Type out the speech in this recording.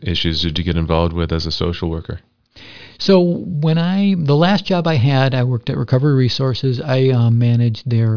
issues did you get involved with as a social worker? So when I the last job I had, I worked at Recovery Resources. I uh, managed their